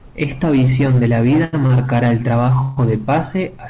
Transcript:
Esta visión de la vida marcará el trabajo de Pace